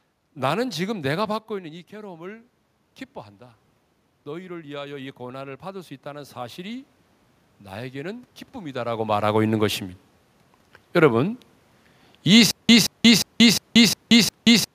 나는 지금 내가 받고 있는 이 괴로움을 기뻐한다. 너희를 위하여 이 고난을 받을 수 있다는 사실이 나에게는 기쁨이다라고 말하고 있는 것입니다. 여러분, 이